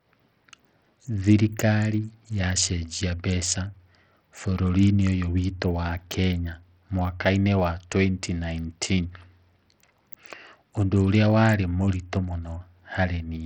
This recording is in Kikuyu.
Thirikari yacenjia mbeca bũrũri-inĩ ũyũ witũ wa Kenya mwaka-inĩ wa twenty nineteen, ũndũ ũrĩa warĩ mũritũ mũno harĩ niĩ